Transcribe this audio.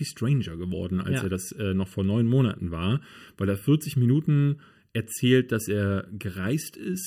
viel stranger geworden, als ja. er das äh, noch vor neun Monaten war, weil er 40 Minuten erzählt, dass er gereist ist